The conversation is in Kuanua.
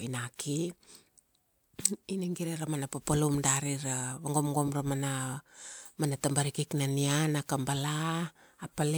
ina ki, ina gire ra mana papalum dari ra, vagomgom ra mana tabarikik na nian, a kabala, a pelet,